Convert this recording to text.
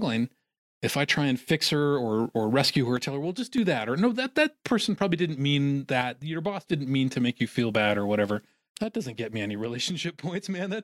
if I try and fix her or or rescue her, tell her, "Well, just do that." Or no, that that person probably didn't mean that. Your boss didn't mean to make you feel bad or whatever. That doesn't get me any relationship points, man. That